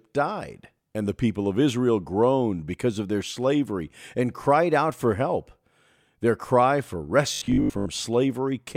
died and the people of Israel groaned because of their slavery and cried out for help. Their cry for rescue from slavery came